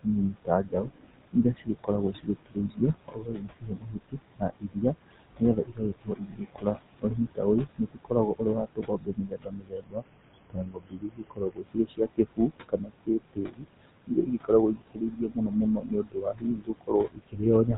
nini ta njaũ iria cigĩkoragwo cigĩkĩrĩithio, ũgagĩcihe mahuti na iria nĩgetha igagĩkorwo igĩkũra. Ũrĩmi ta ũyũ nĩ ũkoragwo ũrĩ wa tũgombe mĩthemba mĩthemba ta ng'ombe iria cikoragwo irĩ cia kĩbuu, kana cia kĩtĩri, iria igĩkoragwo igĩkĩrĩithio mũno mũno nĩ ũndũ wa hihi gũkorwo ikĩrĩo nyama